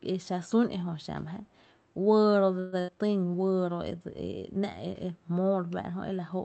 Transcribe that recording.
exa sun ejö xá my jáa, wɇɇ ro’ dse týn, wɇɇ ro ‘ ‘nⱥ’ re jmóo re fáá’ra e la jó’